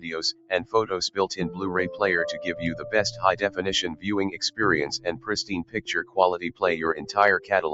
videos, and photos built-in Blu-ray player to give you the best high-definition viewing experience and pristine picture quality play your entire catalog